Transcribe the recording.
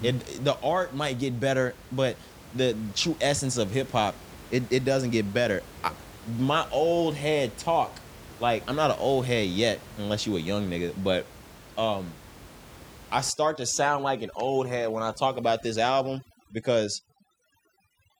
It, the art might get better, but the, the true essence of hip hop, it, it doesn't get better. Yeah. I, my old head talk like I'm not an old head yet, unless you a young nigga, but um I start to sound like an old head when I talk about this album because